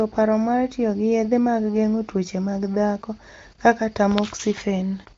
paro mar tiyo gi yedhe mag geng'o tuoche mag dhako, kaka tamoxifen.